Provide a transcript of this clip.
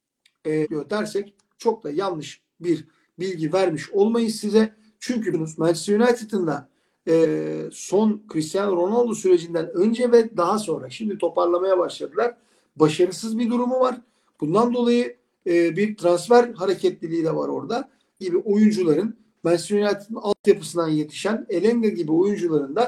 e, bekliyor dersek çok da yanlış bir bilgi vermiş olmayız size. Çünkü biliyorsunuz Manchester United'ın da e, son Cristiano Ronaldo sürecinden önce ve daha sonra şimdi toparlamaya başladılar. Başarısız bir durumu var. Bundan dolayı e, bir transfer hareketliliği de var orada. gibi oyuncuların Manchester United'ın altyapısından yetişen Elenga gibi oyuncuların da